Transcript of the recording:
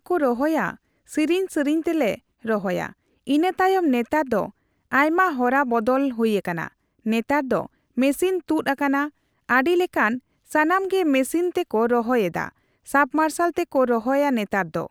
ᱨᱚᱦᱚᱭᱟ ᱥᱤᱨᱤᱧ ᱥᱤᱨᱤᱧ ᱛᱮᱞᱮ ᱨᱚᱦᱚᱭᱟ ᱤᱱᱟᱹᱛᱟᱭᱚᱢ ᱱᱮᱛᱟᱨ ᱫᱚ ᱟᱭᱢᱟ ᱨᱚᱫᱵᱟᱫᱚᱞ ᱦᱩᱭ ᱟᱠᱟᱱᱟ ᱱᱮᱛᱟᱨ ᱫᱚ ᱢᱮᱥᱤᱱ(Machine) ᱛᱩᱫ ᱟᱠᱟᱱᱟ ᱟᱰᱤᱞᱮᱠᱟᱱ ᱥᱟᱱᱟᱢᱜᱤ ᱢᱮᱥᱤᱱ((Machine)) ᱛᱮᱠᱩ ᱨᱚᱦᱚᱭ ᱮᱫᱟ ᱥᱟᱵᱢᱟᱨᱥᱟᱞ ᱛᱮᱠᱩ ᱨᱚᱦᱚᱭ ᱱᱮᱛᱟᱨ ᱫᱚ